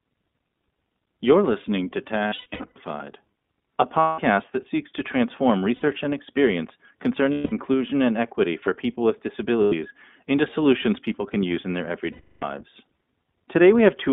You're listening to Tash Amplified, a podcast that seeks to transform research and experience concerning inclusion and equity for people with disabilities into solutions people can use in their everyday lives. Today we have two